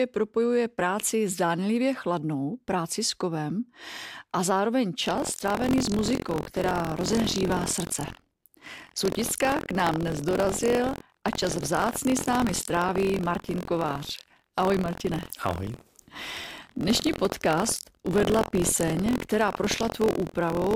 propojuje práci zdánlivě chladnou, práci s kovem a zároveň čas strávený s muzikou, která rozehřívá srdce. Sutiska k nám dnes dorazil a čas vzácný s námi stráví Martin Kovář. Ahoj Martine. Ahoj. Dnešní podcast uvedla píseň, která prošla tvou úpravou